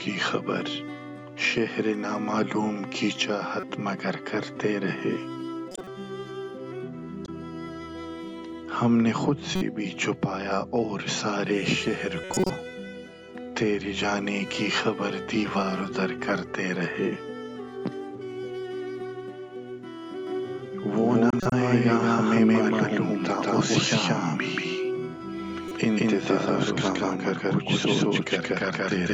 की खबर शहर ना मालूम की चाहत मगर करते रहे हमने खुद से भी छुपाया और सारे शहर को तेरे जाने की खबर दीवार उधर करते रहे वो न आएगा हमें मालूम था उस शाम भी इंतजार उसका मगर कुछ सोच कर करते